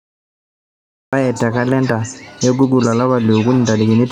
embae te kalenda ai e google olapa liokuni ntarikini